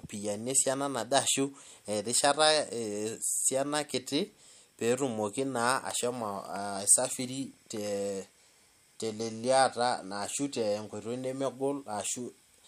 ropiyani esiana naje ashu erishata esiana kiti petumoki ashomo aisafiri teleliata ashu tenkoitoi nemegol